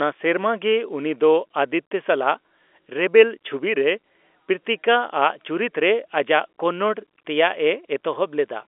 ᱥᱮᱨᱢᱟ ᱜᱮ ᱩᱱᱤ ᱫᱚ ᱟᱫᱤᱛᱛᱚ ᱥᱟᱞᱟᱜ ᱨᱮᱵᱮᱞ ᱪᱷᱩᱵᱤ ᱨᱮ ᱯᱨᱤᱛᱤᱠᱟ ᱟᱜ ᱪᱩᱨᱤᱛ ᱨᱮ ᱟᱡᱟᱜ ᱠᱚᱱᱱᱚᱲ ᱛᱮᱭᱟᱜᱼᱮ ᱮᱛᱚᱦᱚᱵ ᱞᱮᱫᱟ ᱾